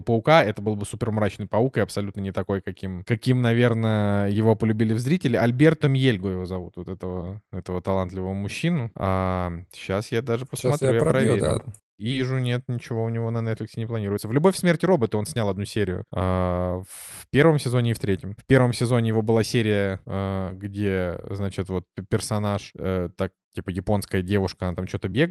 паука, это был бы супер мрачный паук и абсолютно не такой, каким, каким наверное, его полюбили в зрители. Альберто Мьельго его зовут, вот этого, этого талантливого мужчину. А, сейчас я даже посмотрю, сейчас я, я пробью, проверю. Да. И вижу, нет, ничего у него на Netflix не планируется. В «Любовь, смерти роботы» он снял одну серию. Э, в первом сезоне и в третьем. В первом сезоне его была серия, э, где, значит, вот персонаж, э, так, типа японская девушка, она там что-то бегает,